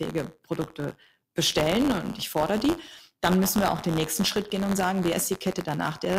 Produkte bestellen und ich fordere die, dann müssen wir auch den nächsten Schritt gehen und sagen, wer ist die Kette danach, der